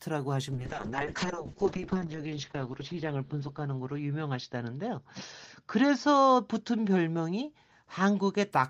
하십니다. 날카롭고 비판적인 시각으로 시장을 분석하는 것으로 유명하시다는데요. 그래서 붙은 별명이 한국의